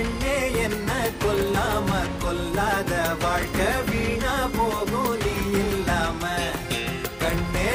பெண்ணே என்ன கொல்லாம கொல்லாத வாழ்க்கை வீணா